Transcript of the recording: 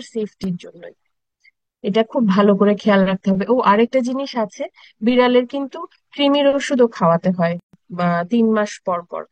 সেফটির জন্য এটা খুব ভালো করে খেয়াল রাখতে হবে ও আরেকটা জিনিস আছে বিড়ালের কিন্তু কৃমির ওষুধও খাওয়াতে হয় বা তিন মাস পর পর